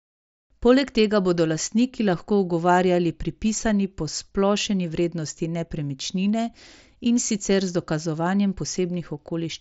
Poleg tega bodo lastniki lahko ugovarjali pripisani posplošeni vrednosti nepremičnine, in sicer z dokazovanjem posebnih okoliščin.